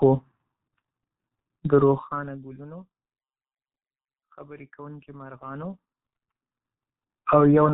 و — د روښانه ګلونو، خبرې کوونکو مرغانو، او یو